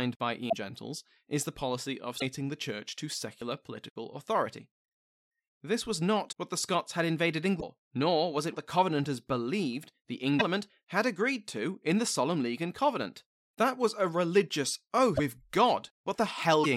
by Ian Gentles, is the policy of subordinating the church to secular political authority. This was not what the Scots had invaded England for, nor was it the Covenanters believed the English Parliament had agreed to in the Solemn League and Covenant. That was a religious oath with God. What the hell the